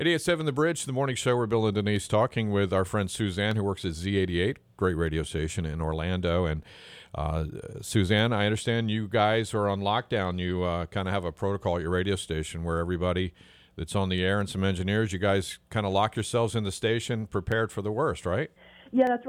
88.7 The Bridge, the morning show. We're Bill and Denise talking with our friend Suzanne, who works at Z88, great radio station in Orlando. And uh, Suzanne, I understand you guys are on lockdown. You uh, kind of have a protocol at your radio station where everybody that's on the air and some engineers, you guys kind of lock yourselves in the station prepared for the worst, right? Yeah, that's